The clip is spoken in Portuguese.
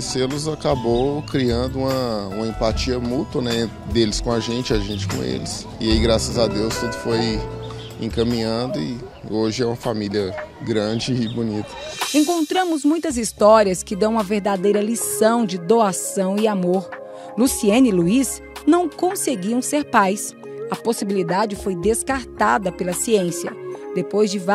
conhecê-los, acabou criando uma, uma empatia mútua né, deles com a gente, a gente com eles. E aí, graças a Deus, tudo foi encaminhando e hoje é uma família grande e bonita. Encontramos muitas histórias que dão uma verdadeira lição de doação e amor. Luciene e Luiz não conseguiam ser pais, a possibilidade foi descartada pela ciência. Depois de